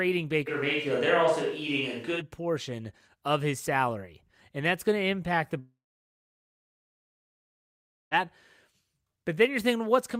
trading Baker Mayfield, they're also eating a good portion of his salary. And that's going to impact the that. But then you're thinking, what's